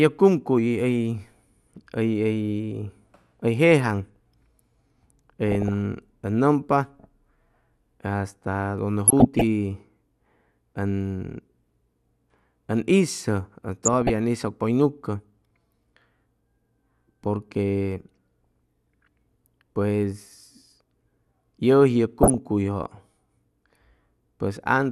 yʉ cumcuy hʉy hʉy hʉy hʉy jejaŋ en ʉn nʉmpa hasta donde juti ʉn hizʉ todavia ʉn hizʉ pʉy nucʉ porque pues yʉji ye cumcuyjʉ pues